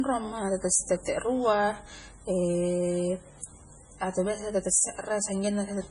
tinroma tette-tette nrua, atau biasa tette serre sanggengna tette